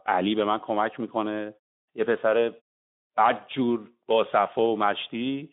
علی به من کمک میکنه یه پسر بدجور با صفا و مشتی